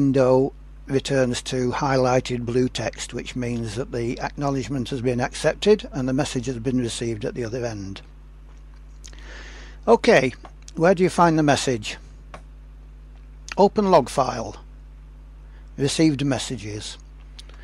window returns to highlighted blue text, which means that the acknowledgement has been accepted and the message has been received at the other end. Okay, where do you find the message? Open log file received messages